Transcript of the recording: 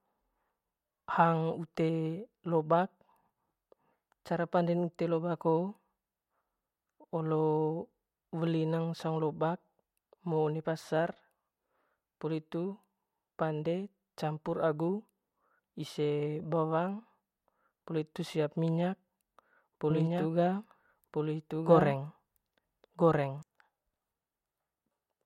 hang ute lobak cara panden ute lobak hoo olong weli neng saung lobak ngo one pasar poli hitu campur agu ise bawang poli hitu ga siap minyak poli hitu ga goreng